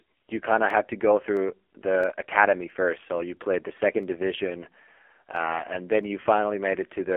you kind of had to go through the academy first. So you played the second division, uh, and then you finally made it to the